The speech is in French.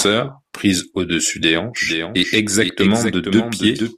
grosseur, prise au-dessus des hanches, est exactement de deux pieds,